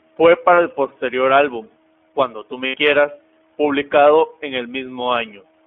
Fue para el posterior álbum, "Cuando tú me quieras", publicado en el mismo año.